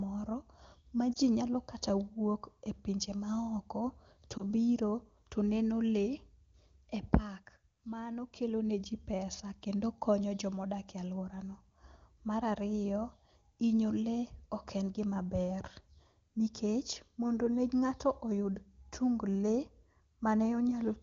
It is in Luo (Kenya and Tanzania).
kamoro maji nyalo kata wuok e pinje maoko to biro toneno lee e park, mano kelone ji pesa kendo konyo jomodak e alworano. Mar ariyo, hinyo lee ok en gimaber nikech mondo ne ng'ato oyud tung lee mane onyalo